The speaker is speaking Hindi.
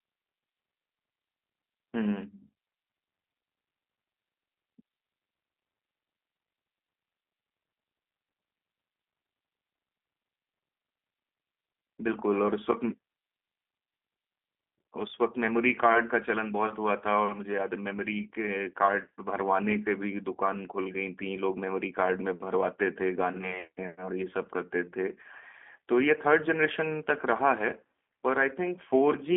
हम्म बिल्कुल और उस वक्त उस वक्त मेमोरी कार्ड का चलन बहुत हुआ था और मुझे याद है मेमोरी के कार्ड भरवाने के भी दुकान खुल गई थी लोग मेमोरी कार्ड में भरवाते थे गाने और ये सब करते थे तो ये थर्ड जनरेशन तक रहा है पर आई थिंक फोर जी